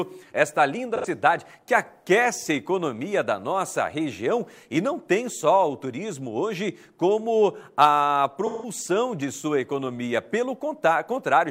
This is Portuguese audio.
esta linda cidade que aquece a economia da nossa região e não tem só o turismo hoje como a propulsão de sua economia. Pelo contrário,